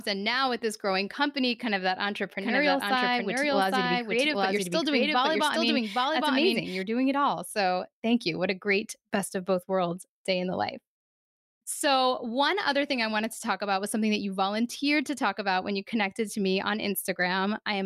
and now with this growing company, kind of that entrepreneurial side which allows you to be creative, but you're still doing volleyball. I mean, that's amazing. You're doing it all. So, thank you. What a great best of both worlds day in the life. So, one other thing I wanted to talk about was something that you volunteered to talk about when you connected to me on Instagram. I am